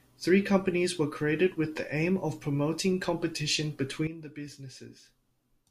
Three companies were created with the aim of promoting competition between the businesses.